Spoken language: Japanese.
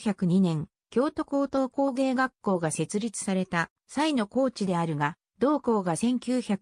年、京都高等工芸学校が設立された際のコーチであるが、同校が